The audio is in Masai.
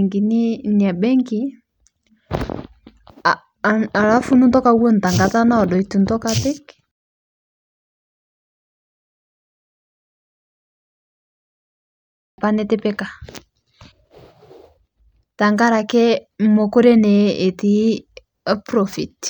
shilingini embenki alafu niton tenkata sapuk itu intoki apik neeku metii profit.